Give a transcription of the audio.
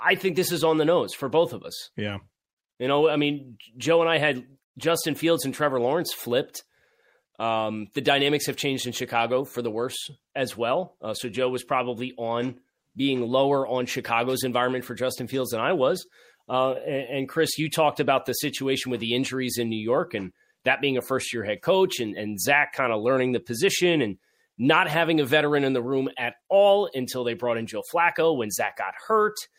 I think this is on the nose for both of us. Yeah. You know, I mean, Joe and I had Justin Fields and Trevor Lawrence flipped. Um, the dynamics have changed in Chicago for the worse as well. Uh, so Joe was probably on being lower on Chicago's environment for Justin Fields than I was. Uh, and, and, Chris, you talked about the situation with the injuries in New York and that being a first year head coach and, and Zach kind of learning the position and not having a veteran in the room at all until they brought in Joe Flacco when Zach got hurt.